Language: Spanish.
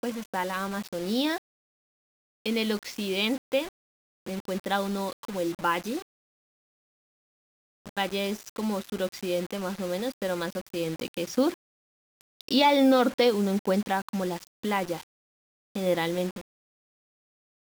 pues está la Amazonía, en el occidente encuentra uno como el valle, El valle es como suroccidente más o menos, pero más occidente que sur. Y al norte uno encuentra como las playas, generalmente.